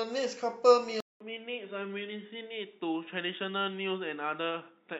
next couple me of minutes I'm releasing it to traditional news and other